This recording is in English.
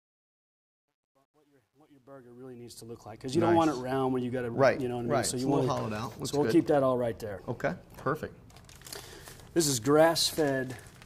can see what your what your what your burger really needs to look like because you nice. don't want it round when you got to right. you know what I mean? so you want to hollow it out. Looks so we'll good. keep that all right there. Okay, perfect. This is grass-fed